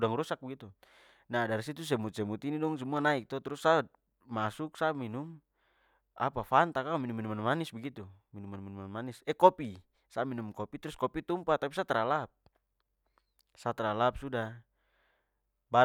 gudang- rusak begitu. Nah, dari situ semut-semut ini dong semua naik to, trus sa masuk, sa minum, apa fanta kah? Minum minuman manis begitu. Minuman manis kopi! Sa minum kopi trus kopi tumpah, tapi sa tra lap sa tra lap-. Sudah,